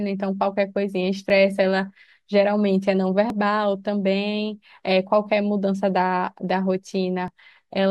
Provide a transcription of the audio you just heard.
Então, qualquer coisinha estressa, ela geralmente é não verbal também. É, qualquer mudança da, da rotina,